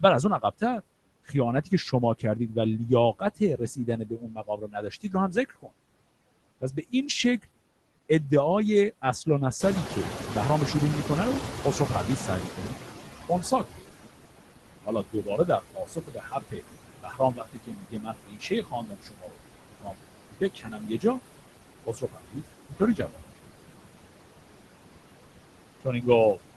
ببر از اون عقبتر خیانتی که شما کردید و لیاقت رسیدن به اون مقام رو نداشتید رو هم ذکر کن پس به این شکل ادعای اصل و نسبی که بهرام چوبین میکنه رو خسرو پرویز سعی میکنه خونسا کنه حالا دوباره در پاسخ به حرف بهرام وقتی که میگه من ریشه خاندان شما رو میخوام بکنم یه جا خسرو پرویز اینطوری جواب میده چون این گفت